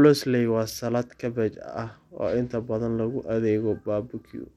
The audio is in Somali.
Coleslaw waa salad kaabaj oo inta badan lagu adeego barbecue.